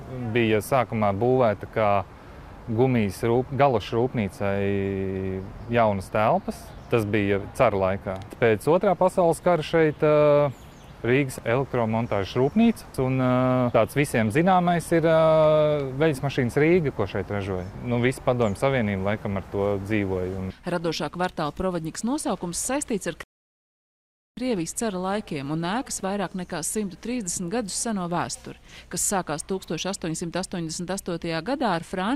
bija sākumā būvēta kā gumijas rūp, galašu rūpnīcai jaunas telpas. Tas bija cara laikā. Pēc otrā pasaules kara šeit uh, Rīgas elektromontāžas rūpnīca. Un, eh, tāds visiem zināmais ir eh, veļas mašīnas Rīga, ko šeit ražoja. Nu, visi padomju savienība laikam ar to dzīvoja. Un... Radošā kvartāla provadņiks nosaukums saistīts ar Krievijas cara laikiem un ēkas vairāk nekā 130 gadus seno vēsturi, kas sākās 1888. gadā ar